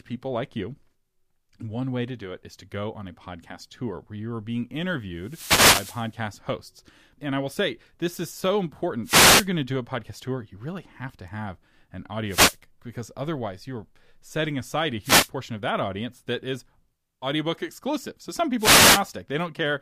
people like you, one way to do it is to go on a podcast tour where you are being interviewed by podcast hosts. And I will say, this is so important. If you're going to do a podcast tour, you really have to have an audiobook because otherwise you're setting aside a huge portion of that audience that is audiobook exclusive. So some people are agnostic. They don't care.